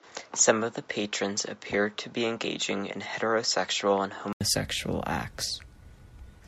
Some of the patrons even appear to be engaging in heterosexual and homosexual acts.